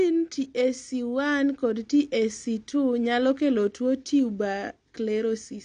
TSC1 kod TSC2 nyalo kelo tuo tuberous sclerosis